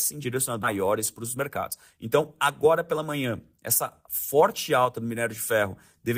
direcionadores maiores para os mercados. Então, agora pela manhã, essa forte alta do minério de ferro